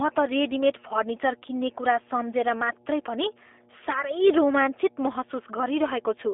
म त readymade furniture किन्ने कुरा सम्झेर मात्रै पनि साह्रै रोमाञ्चित महसुस गरिरहेको छु।